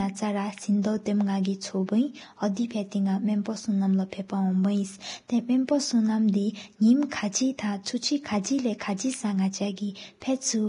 སིན་བོ་ཐེམ་ཆོག་དོ་ཨིན་ཨོ་དི་སེ་སྐུ་ན་མནཔོ། སོན་དམ་ལོ་སྤེལ་པ་ཧོན་བོ་ཨིནས་ཐེ་མནཔོ་སོན་དམ། དི་ནིམ་ཀ་དི་ན་ཆུ་ཆི་བ་དི་ས་ནི་ས། ནག་ཅ་གི་ཕ་ཆུ་ལབ་ཐེ་སུ་ས་ཨིནས་།